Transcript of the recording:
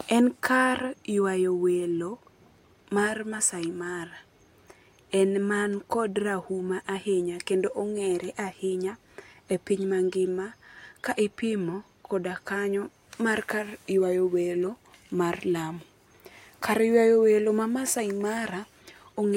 En kar yuwayo welo mar Maasai Mara, en man kod rahuma ahinya kendo ong'ere ahinya e piny mangima ka ipimo koda kanyo mar kar ywayo welo mar Lamu. Kar ywayo welo ma Maasai Mara